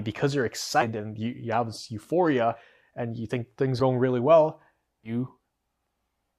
because you're excited and you, you have this euphoria and you think things going really well, you